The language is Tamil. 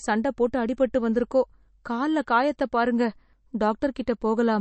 சண்டை போட்டு அடிபட்டு வந்துருக்கோ... கால்ல காயத்தை பாருங்க. டாக்டர் கிட்ட போகலாமா?